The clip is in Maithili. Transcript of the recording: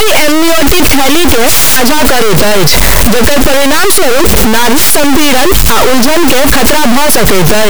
एम्नियोटिक थैलीकेँ साझा करैत अछि, जकर परिणामस्वरूप नाभि सम्पीड़न आ उलझन के खतरा भऽ सकैत अछि।